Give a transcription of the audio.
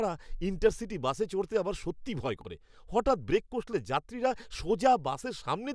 Intercity বাসে চড়তে আমার সত্যিই ভয় করে। হঠাৎ ব্রেক কষলে যাত্রীরা সোজা বাসের সামনের